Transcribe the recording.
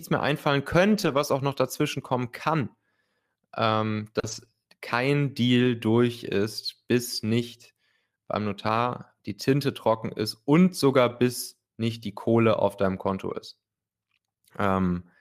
mehr einfallen könnte, was auch noch dazwischen kommen kann, ähm, dass kein Deal durch ist, bis nicht beim Notar die Tinte trocken ist und sogar bis nicht die Kohle auf deinem Konto ist. Ähm,